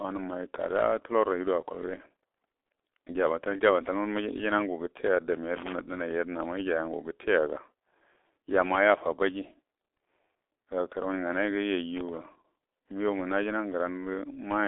wanu wai kada tuloraido akuluge jabatal-jabatal ma ijima ngu gutena dam ya dəna ma dina yedənama ijaya ngu guteya ga yama yafabiji ga kurmai ngane yajuga wingau najina ngurandu